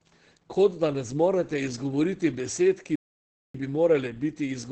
Kot da ne zmorete izgovoriti besed, ki bi morale biti